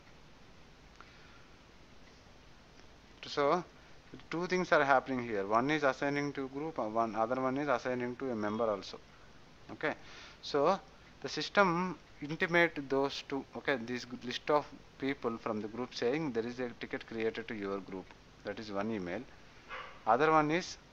So two things are happening here. One is assigning to group, uh, one other one is assigning to a member also. Okay. So the system intimate those two. Okay, this list of people from the group saying there is a ticket created to your group. That is one email. Other one is